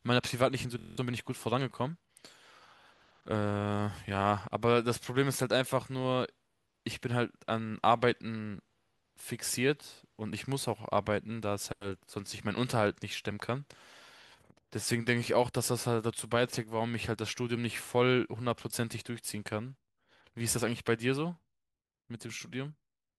meiner privatlichen Situation bin ich gut vorangekommen. Äh, ja, aber das Problem ist halt einfach nur, ich bin halt an Arbeiten fixiert und ich muss auch arbeiten, da es halt sonst ich meinen Unterhalt nicht stemmen kann. Deswegen denke ich auch, dass das halt dazu beiträgt, warum ich halt das Studium nicht voll hundertprozentig durchziehen kann. Wie ist das eigentlich bei dir so mit dem Studium?